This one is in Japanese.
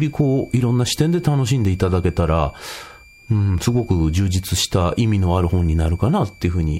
りこう、いろんな視点で楽しんでいただけたら、うん、すごく充実した意味のある本になるかなっていうふうに